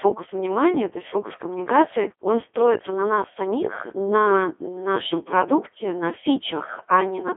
фокус внимания, то есть фокус коммуникации, он строится на нас самих, на нашем продукте, на фичах, а не на